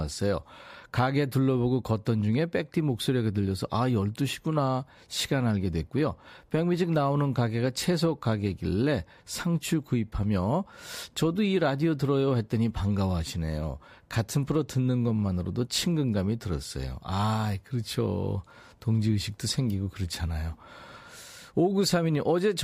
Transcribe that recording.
다녀왔어요. 가게 둘러보고 걷던 중에 백띠 목소리가 들려서, 아, 12시구나. 시간 알게 됐고요. 백미직 나오는 가게가 채소 가게길래 상추 구입하며, 저도 이 라디오 들어요. 했더니 반가워 하시네요. 같은 프로 듣는 것만으로도 친근감이 들었어요. 아, 그렇죠. 동지의식도 생기고 그렇잖아요. 5932님, 어제